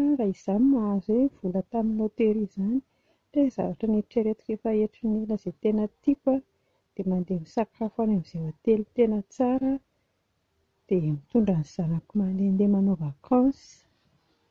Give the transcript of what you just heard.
aho raha izaho no mahazo hoe vola tamin'ny loteria izany, ohatra hoe zavatra noeritreretiko efa hatry ny ela izay tena tiako a, dia mandeha misakafo any amin'izay hotely tena tsara dia mitondra ny zanako mandehandeha manao vacance